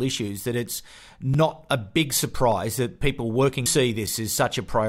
issues that it's not a big surprise that people working see this as such a